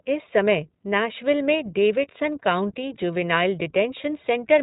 इस समय नैशविल में Davidson county juvenile detention centre